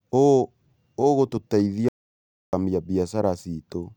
ũũ ũgũtũteithia kũrũgamia biashara ciitũ.